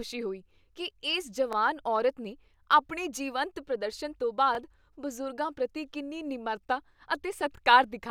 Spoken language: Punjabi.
ਖੁਸ਼ੀ ਹੋਈ ਕਿ ਇਸ ਜਵਾਨ ਔਰਤ ਨੇ ਆਪਣੇ ਜੀਵੰਤ ਪ੍ਰਦਰਸ਼ਨ ਤੋਂ ਬਾਅਦ ਬਜ਼ੁਰਗਾਂ ਪ੍ਰਤੀ ਕਿੰਨੀ ਨਿਮਰਤਾ ਅਤੇ ਸਤਿਕਾਰ